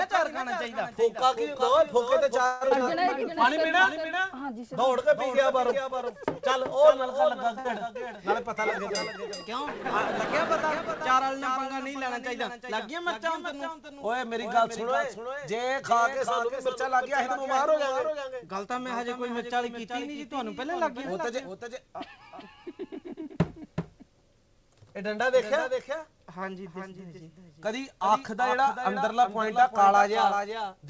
ਫੋਕਾ ਨਹੀਂ ਨਾ ਚਾਰ ਖਾਣਾ ਚਾਹੀਦਾ ਫੋਕਾ ਕੀ ਹੁੰਦਾ ਓਏ ਫੋਕੇ ਤੇ ਚਾਰ ਮਰ ਜਣਾ ਹੈ ਕਿ ਪਾਣੀ ਪੀਣਾ ਹਾਂਜੀ ਸਰ ਦੌੜ ਕੇ ਪੀ ਗਿਆ ਬਾਹਰੋਂ ਚੱਲ ਉਹ ਨਲਕਾ ਲੱਗਾ ਗੇੜ ਨਾਲੇ ਪਤਾ ਲੱਗੇ ਤੈਨੂੰ ਕਿਉਂ ਲੱਗਿਆ ਪਤਾ ਚਾਰ ਵਾਲੇ ਨਾਲ ਪੰਗਾ ਨਹੀਂ ਲੈਣਾ ਚਾਹੀਦਾ ਲੱਗ ਗਿਆ ਮਿਰਚਾਂ ਹੁਣ ਤੈਨੂੰ ਓਏ ਮੇਰੀ ਗੱਲ ਸੁਣ ਓਏ ਜੇ ਖਾ ਕੇ ਸਾਨੂੰ ਵੀ ਮਿਰਚਾਂ ਲੱਗ ਗਿਆ ਅਸੀਂ ਤਾਂ ਬਿਮਾਰ ਹੋ ਜਾਾਂਗੇ ਗਲਤਾਂ ਮੈਂ ਹਜੇ ਕੋਈ ਮਿਰਚਾਂ ਵਾਲੀ ਕੀਤੀ ਨਹੀਂ ਜੀ ਤੁਹਾਨੂੰ ਪਹਿਲਾਂ ਲੱਗ ਗਿਆ ਉਹ ਤਾਂ ਜੇ ਇਹ ਡੰਡਾ ਦੇਖਿਆ ਹਾਂਜੀ ਦਿਸਦਾ ਜੀ ਕਦੀ ਅੱਖ ਦਾ ਜਿਹੜਾ ਅੰਦਰਲਾ ਪੁਆਇੰਟ ਆ ਕਾਲਾ ਜਿਹਾ